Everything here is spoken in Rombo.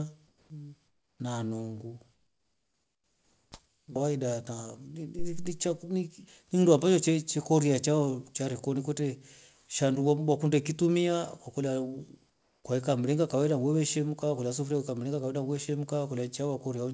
na nungu no ndo ambacho che korea chao cha rikoni kwete sanduwekola ulikitumia kwa kola weka mringa weve shemka kwa kola ni sufuria yafo ya kawaida kwa kola weveshemka na chao kwakosea hao